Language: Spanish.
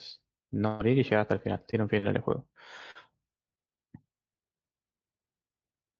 no morir y llegar hasta el final. Tiene un final el juego.